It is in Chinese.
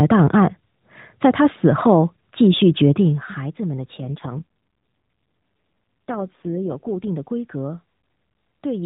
档案，在他死后继续决定孩子们的前程。悼词有固定的规格，对已